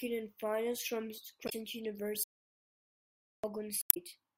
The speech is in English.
and Finance from Crescent University, Ogun State.